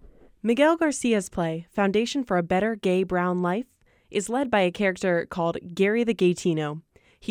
Miguel Garcia's play, Foundation for a Better Gay Brown Life, is led by a character called Gary the Gaytino. He's